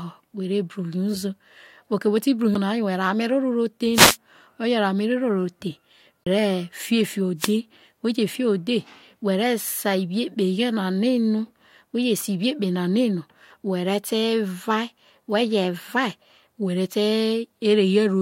oho̱ were bru ye uzo, bo oke no we ti bru ye no yo we ro ame roro ro te eno we jẹ ro ame roro ro the re tie fio̱ odhe̱, we̱re̱ sa ibi ekpe ye na nol no we jo si bi ekpe na noi no were te vae we je̱ rak were ru ye ro